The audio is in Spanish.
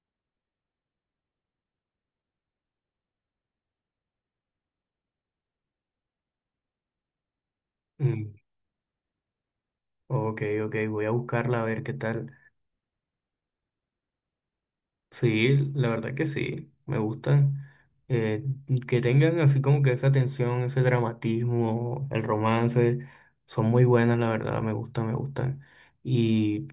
mm, ok, ok, voy a buscarla a ver qué tal. Sí, la verdad que sí, me gustan. eh, que tengan así como que esa tensión, ese dramatismo, el romance, son muy buenas, la verdad, me gustan, me gustan. Y